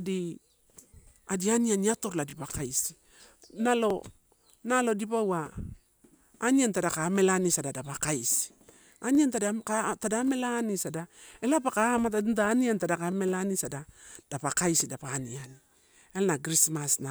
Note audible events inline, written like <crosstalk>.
adi, adi aniani atorola dipa kaisi, nalo, nalo dipauwa aniani tadako amela anisada dapa kaisi, aniani tada <hesitation> tada amela anisaeda ela paka amatatea nida aniani tadaka amela anisada dapa kaisi dapa aniani ela na girismas